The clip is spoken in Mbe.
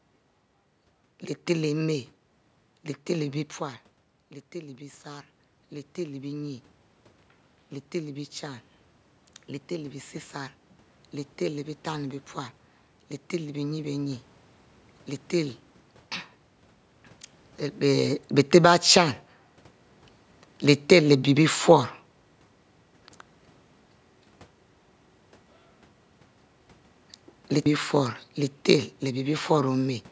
bidtemibinn leh, tele, leh tele m̃a emar leh tele leh, leh tele leh bie phle leh tele leh tele beh bie srri leh tete bie nne leh tele leh bie chin lete leh bie seseria leh tele bie temipule leh tele teh bie bie nibinne lete leh bietenbie nne. Lete leh bie furro bie tebi chin leeh tele leh bie furro omar